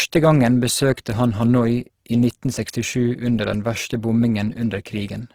første gangen besøkte han Hanoi i 1967 under den verste bombingen under krigen.